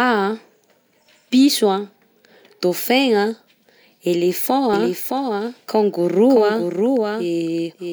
kiva, piso an, dauphin, éléphant, kangourou, e